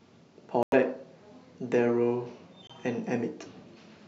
Paulette Darrel and Emmitt